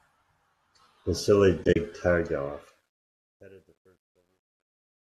Vasily Degtyaryov headed the first Soviet firearms